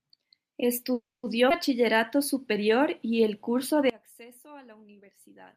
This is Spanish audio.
Estudió Bachillerato Superior y el Curso de Acceso a la Universidad.